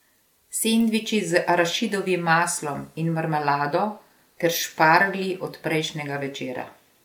Sendviči z arašidovim maslom in marmelado ter šparglji od prejšnjega večera.